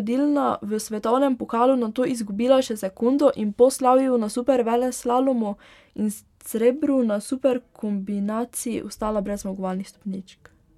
vodilna v svetovnem pokalu nato izgubila še sekundo in po slavju na superveleslalomu in srebru na superkombinaciji ostala brez zmagovalnih stopničk.